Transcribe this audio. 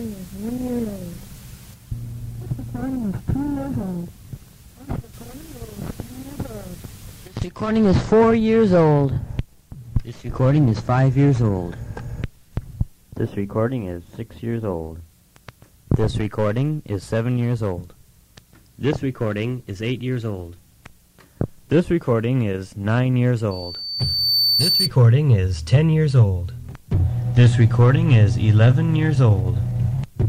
is one year old. Mr. Corey is two years old. Mr. Corey is two years old. This recording is four years old. This recording is five years old. This recording is six years old. This recording is seven years old. This recording is eight years old. This recording is nine years old. This recording is ten years old. This recording is 11 years old.